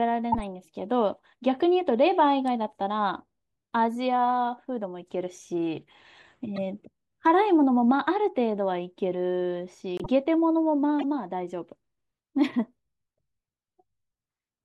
べられないんですけど、逆に言うとレバー以外だったら、アジアフードもいけるし、えー辛いものもまあある程度はいけるし、ゲテものもまあまあ大丈夫。